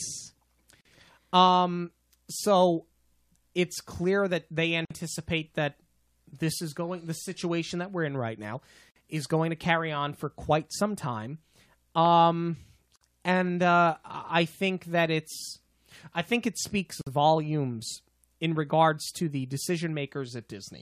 Um, so it's clear that they anticipate that this is going the situation that we're in right now is going to carry on for quite some time. Um, and uh, I think that it's I think it speaks volumes in regards to the decision makers at Disney